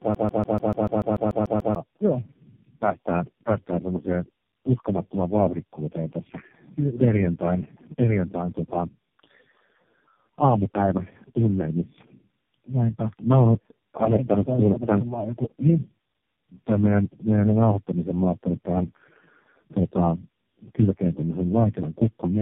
Joo. päästään, päästään semmoiseen uskomattoman vauhdikkuuteen tässä Kyllä. perjantain, perjantain tota, aamupäivä tunnelmissa. Näinpä. Mä oon aloittanut Hei, kuule tämän, joku, niin? tämän meidän, meidän nauhoittamisen. Mä oon ottanut tähän tota, kylkeen tämmöisen laitilan kukkoneipan.